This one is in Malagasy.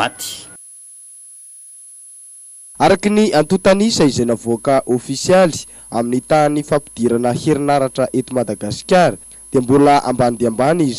maty araky ny antotanisa izay ny avoaka offisialy amin'ny tany fampidirana herinaratra eti madagasikar de mbola ambani di ambany